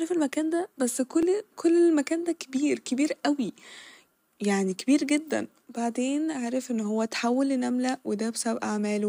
المكان ده بس كل كل المكان ده كبير كبير أوي يعني كبير جدا بعدين عرف إن هو اتحول لنملة وده بسبب أعماله